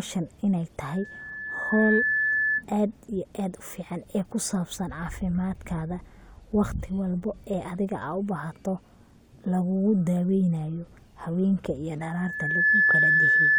howshan inay tahay howl aad iyo aad u fican oo kusabsan caafimadkada, waqti walbo ee adiga ad ubahato lugugu daaweynayo, haweenka iyo dhararta lugugu kala deheynayo.